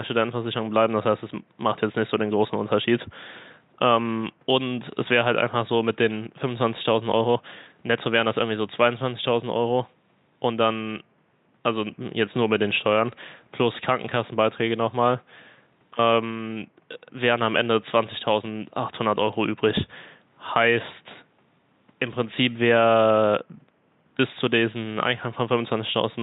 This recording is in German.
Studentenversicherung bleiben. Das heißt, es macht jetzt nicht so den großen Unterschied. Ähm, und es wäre halt einfach so mit den 25.000 Euro, netto wären das irgendwie so 22.000 Euro und dann, also jetzt nur mit den Steuern plus Krankenkassenbeiträge nochmal, ähm, wären am Ende 20.800 Euro übrig. Heißt, im Prinzip wäre bis zu diesen Einkommen von 25.000